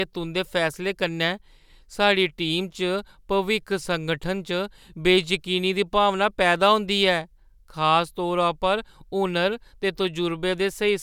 दे तुंʼदे फैसले कन्नै साढ़ी टीमा च भविक्ख संगठन च बेजकीनी दी भावना पैदा होंदी ऐ, खास तौरा पर हुनर ते तजर्बे दे स्हेई